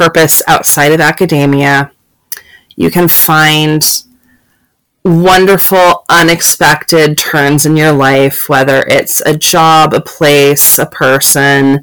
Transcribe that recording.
purpose outside of academia you can find wonderful unexpected turns in your life whether it's a job a place a person